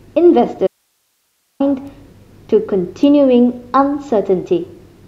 investors resigned to continuing uncertainty